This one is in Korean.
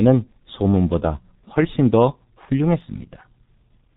소문보다 훨씬 더 훌륭했습니다.